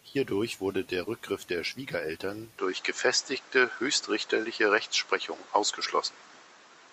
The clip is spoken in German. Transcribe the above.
Hierdurch wurde der Rückgriff der Schwiegereltern durch gefestigte höchstrichterliche Rechtsprechung ausgeschlossen.